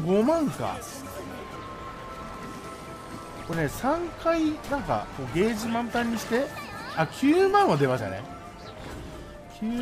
5万かこれね3回なんかこうゲージ満タンにしてあ9万は出またね9